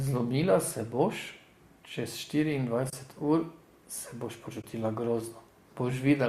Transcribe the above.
Zlomila se boš, čez štiriindvajset ur se boš počutila grozno, boš videla,